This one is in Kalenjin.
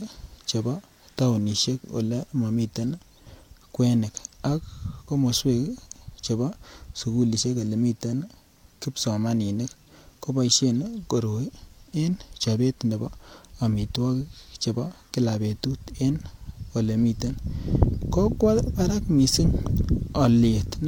chebo tounishek ole momiten kwenik ak komoswek chebo sukulishek ole miten kipsomaninik koboishen koroi en chobet nebo omitwokik chebo Kila betut en ole miten. Kokwo Barak missing olyet